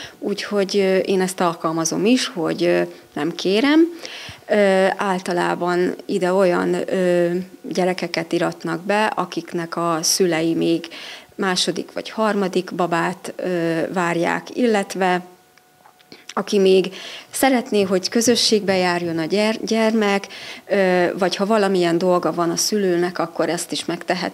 úgyhogy én ezt alkalmazom is, hogy nem kérem általában ide olyan gyerekeket iratnak be, akiknek a szülei még második vagy harmadik babát várják, illetve aki még szeretné, hogy közösségbe járjon a gyer- gyermek, vagy ha valamilyen dolga van a szülőnek, akkor ezt is megteheti,